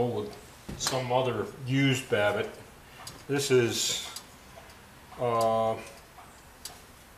with some other used Babbitt. This is uh,